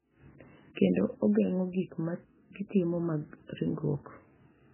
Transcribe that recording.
Kendo ogeng’o gik ma gitimo mag ringruok.